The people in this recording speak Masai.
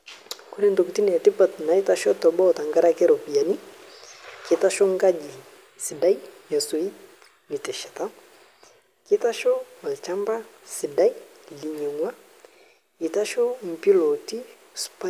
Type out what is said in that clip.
Kore ntokitin etipat naitashoo teboo tenkaraki ropiyani keitasho nkaji sidai esoit nitesheta, keitasho elshamba sidai linyeg'wa, etasho mpilootia supati